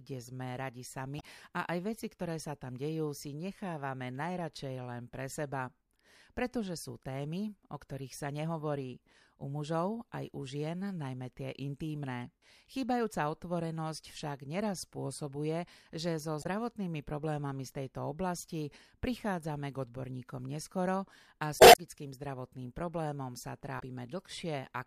kde sme radi sami a aj veci, ktoré sa tam dejú, si nechávame najradšej len pre seba pretože sú témy, o ktorých sa nehovorí. U mužov aj u žien, najmä tie intímne. Chýbajúca otvorenosť však neraz spôsobuje, že so zdravotnými problémami z tejto oblasti prichádzame k odborníkom neskoro a s urologickým zdravotným problémom sa trápime dlhšie ako